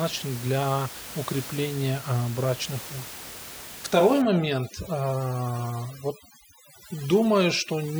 для укрепления а, брачных уз. Второй момент. А, вот думаю, что